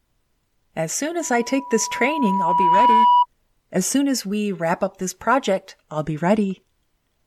As soon as I take this training, I'll be ready. As soon as we wrap up this project, I'll be ready.